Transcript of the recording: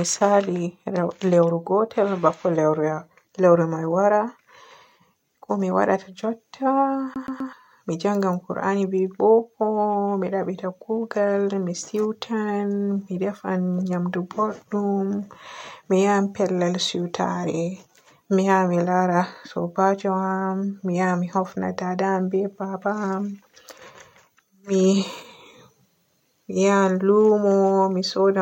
saali le-lewru gotel bako lewro may wara ko mi waadata njutta? Mi njanngan qur'ani be boko, mi dabbita kuugal, mi siiwtan, mi defan nyamdu bodɗum, mi yahan pellel siiwtare e mi ya mi laara soobaju am, mi ya mi hofna dada am be baba am. Mi yan luumo mi sooda